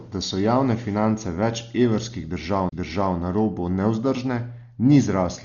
da so javne finance več evrskih držav na robu nevzdržne, ni zrasla